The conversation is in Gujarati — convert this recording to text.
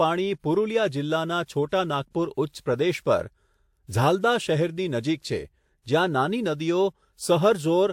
પાણી પુરુલિયા જિલ્લાના છોટા નાગપુર ઉચ્ચપ્રદેશ પર, ઝાલ્દા શહેરની નજીક છે, જ્યાં નાની નદીઓ સહરઝોર